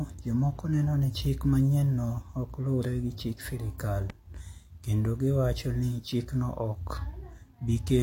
jomoko neno ni chik manyienno ok luwre gi chik sirkal, kendo giwacho ni chikno ok bi kelo